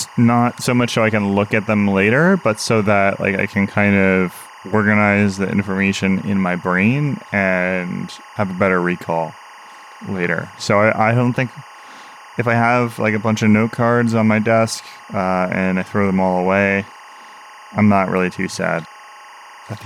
not so much so I can look at them later, but so that like I can kind of organize the information in my brain and have a better recall later. So I, I don't think if I have like a bunch of note cards on my desk uh, and I throw them all away, I'm not really too sad at the